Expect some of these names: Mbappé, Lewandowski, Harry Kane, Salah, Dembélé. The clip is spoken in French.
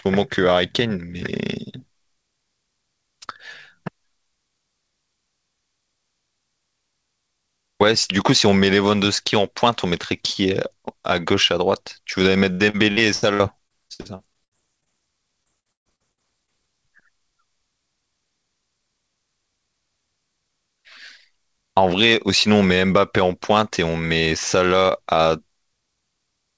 moment que Harry Kane, mais... Ouais, c- du coup, si on met Lewandowski en pointe, on mettrait qui euh, à gauche, à droite? Tu voudrais mettre Dembélé et Salah, c'est ça? En vrai, ou sinon on met Mbappé en pointe et on met Salah à,